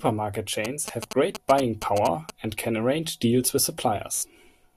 Supermarket chains have greater buying power and can arrange deals with suppliers.